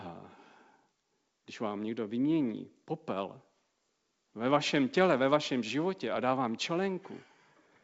A když vám někdo vymění popel ve vašem těle, ve vašem životě a dá vám čelenku